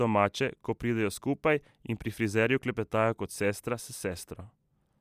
domače, ko pridejo skupaj, in pri frizerju klepetajo kot sestra s sestro.